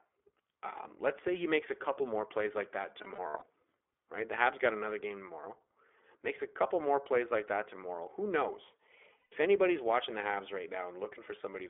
um, let's say he makes a couple more plays like that tomorrow, right? The Habs got another game tomorrow. Makes a couple more plays like that tomorrow. Who knows? If anybody's watching the Habs right now and looking for somebody